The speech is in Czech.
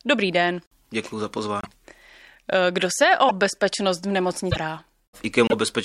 Dobrý den. Děkuji za pozvání. Eh, kdo se o bezpečnost v nemocnici stará? V IKEMu o bezpečnost